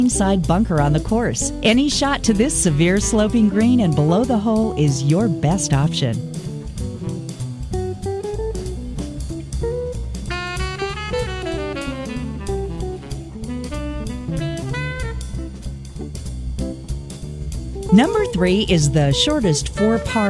greenside bunker on the course. Any shot to this severe sloping green and below the hole is your best option. Number three is the shortest four par